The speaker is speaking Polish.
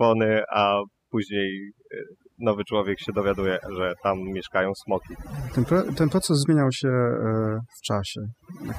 symfony, a później e, nowy człowiek się dowiaduje, że tam mieszkają smoki? Ten, ten proces zmieniał się e, w czasie.